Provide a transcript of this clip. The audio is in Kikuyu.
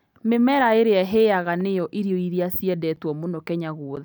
Mĩmera ĩrĩa ĩhĩaga nĩ yo irio iria ciendetwo mũno Kenya guothe.